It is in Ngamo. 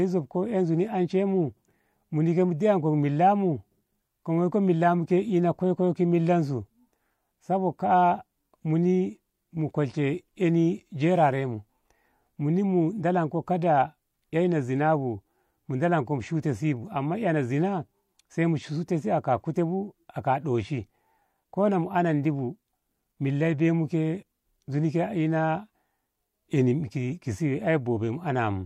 sobko ei zunu anshenmu muni ke mu deƙanko millamu ke a ina koikoyo ki millansu sabok ka. a muni mu kolshe eni jerarenmu muni mu dolanko kada ei na zinah bu mu shute si bu amma ana zinah sai mu shute si aka kute bu ɓoshi ko na mu anandibu millai bei mu ke zuni ke a ina enik ki si eiyo bobenmu anamu